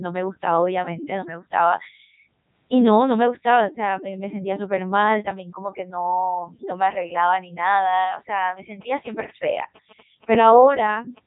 no me gustaba, obviamente, no me gustaba. Y no, no me gustaba, o sea, me, me sentía súper mal, también como que no, no me arreglaba ni nada, o sea, me sentía siempre fea. Pero ahora